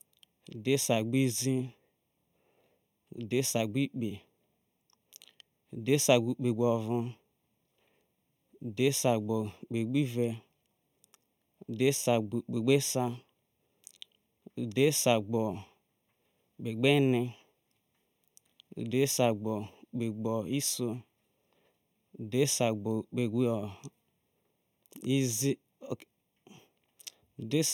udho sagbe izi udhosagbo ikpe udhosagbe ikpegoro udhosagbe kpe gbiv udhusa gbe ikpe gbe sa udhosa gbe ikpe gbine udhosagbi ikpegbiao udhusa gbe ikpego izi ok udho